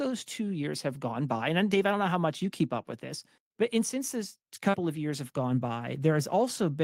those two years have gone by, and Dave, I don't know how much you keep up with this, but in, since this couple of years have gone by, there has also